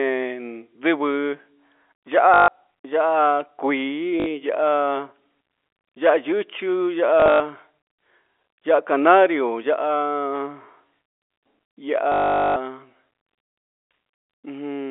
en ndenguin ya'á kui ya'á, ya'á yucho'o ya'á, ya'á canario ya'á, ya'á ujun